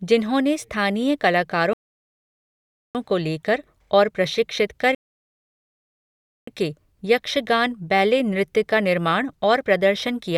जिन्होंने स्थानीय कलाकारों को लेकर और प्रशिक्षित कर के यक्षगान बैले नृत्य का निर्माण और प्रदर्शन किया।